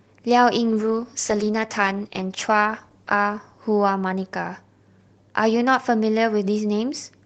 Liao Yingru Selena Tan and Chua Ah Huwa Monica are you not familiar with these names